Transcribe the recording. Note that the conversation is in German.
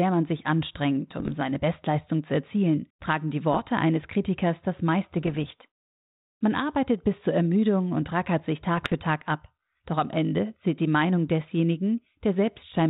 sehr man sich anstrengt, um seine Bestleistung zu erzielen, tragen die Worte eines Kritikers das meiste Gewicht. Man arbeitet bis zur Ermüdung und rackert sich Tag für Tag ab. Doch am Ende zählt die Meinung desjenigen, der selbst scheinbar